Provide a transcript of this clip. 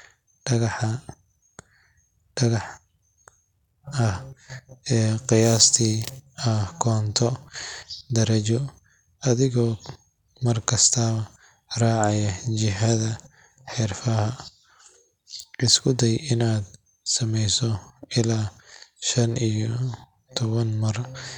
dhagaxa xagal ah oo qiyaastii ah konton darajo, adigoo mar kasta raacaya jihada xarfaha. Isku day in aad sameyso ilaa shan iyo toban mar